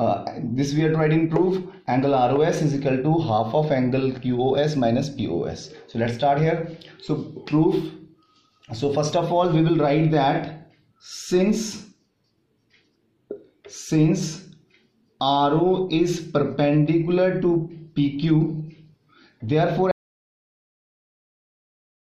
uh, this we are writing proof angle ROS is equal to half of angle QOS minus POS. So let's start here. So proof. So first of all we will write that since since RO is perpendicular to PQ therefore